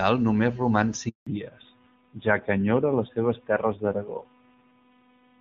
només roman cinc dies, ja que enyora les seves terres d'Aragó.